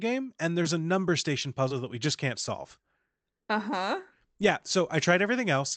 game, and there's a number station puzzle that we just can't solve. Uh huh. Yeah, so I tried everything else,